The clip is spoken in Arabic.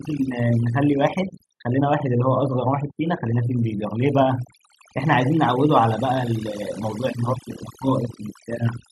ممكن نخلي واحد خلينا واحد اللي هو اصغر واحد فينا خلينا تيم ليدر ليه بقى احنا عايزين نعوده على بقى الموضوع ان هو بيبقى قائد وبتاع